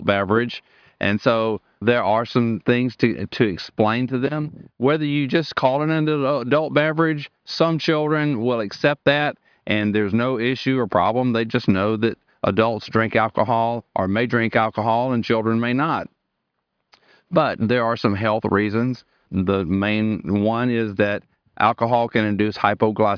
beverage. And so there are some things to, to explain to them. Whether you just call it an adult beverage, some children will accept that and there's no issue or problem. They just know that adults drink alcohol or may drink alcohol and children may not. But there are some health reasons. The main one is that Alcohol can induce hypoglycemia